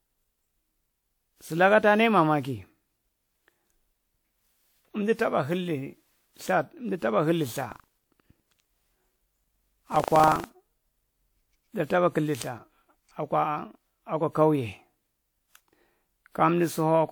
salaka tanai mamaki thaɗ amda taba haldi ltha akwa, akwa kauuye, kamda s hauwa